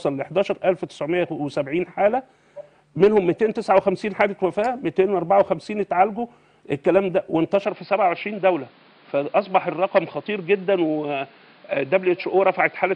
وصل ل 11970 حاله منهم 259 حاله وفاه 254 اتعالجوا الكلام ده وانتشر في 27 دوله فاصبح الرقم خطير جدا و دبليو اتش او رفعت حاله